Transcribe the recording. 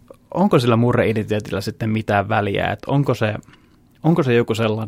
onko sillä murreidentiteetillä sitten mitään väliä, että onko se, onko se joku sellainen